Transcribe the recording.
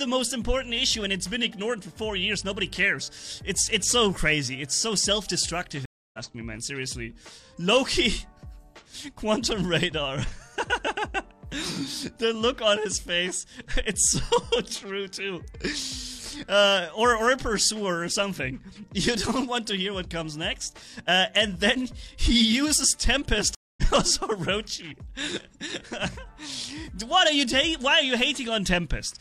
the most important issue and it's been ignored for four years. Nobody cares. It's, it's so crazy. It's so self-destructive ask me, man. Seriously. Loki, quantum radar. the look on his face, it's so true too uh, or, or pursuer or something. You don't want to hear what comes next. Uh, and then he uses Tempest Osorochi. what are you Why are you hating on Tempest?